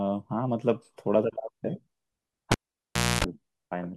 मतलब थोड़ा सा डाउट है फाइनल